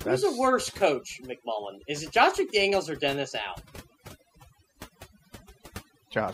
That's... Who's the worst coach, McMullen? Is it Josh McDaniels or Dennis Allen? Josh